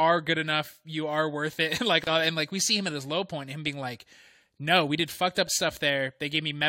are good enough, you are worth it. like uh, and like we see him at his low point, him being like, no, we did fucked up stuff there. They gave me medals